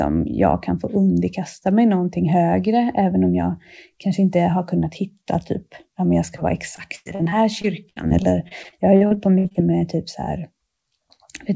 jag kan få underkasta mig någonting högre, även om jag kanske inte har kunnat hitta typ, ja men jag ska vara exakt i den här kyrkan eller jag har ju hållit på mycket med typ så här